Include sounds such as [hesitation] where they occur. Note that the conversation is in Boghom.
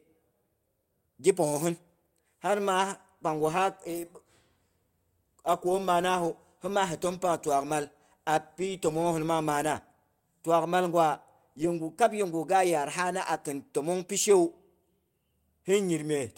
[hesitation] gi panghohin. Har maa pangu ha [hesitation] a kwom mana hu, ha ma hi tom pang twaak mal. A pi tomongho hin nang mana. Twaak mal gwa ye gu kab yegu ga yaar ha na a khin tomong pishe wu hin yir mye